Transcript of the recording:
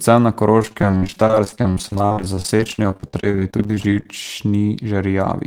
Predvsem na Koroškem in Štajerskem so namreč za sečnjo potrebni tudi žični žerjavi.